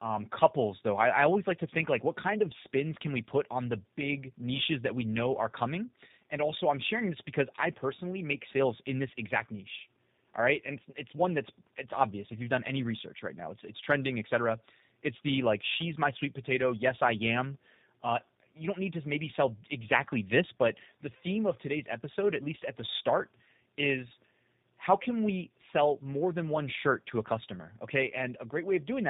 Um, couples, though, I, I, always like to think like what kind of spins can we put on the big niches that we know are coming? And also, I'm sharing this because I personally make sales in this exact niche. All right, and it's, it's one that's it's obvious if you've done any research right now. It's it's trending, etc. It's the like she's my sweet potato. Yes, I am. Uh, you don't need to maybe sell exactly this, but the theme of today's episode, at least at the start, is how can we sell more than one shirt to a customer? Okay. And a great way of doing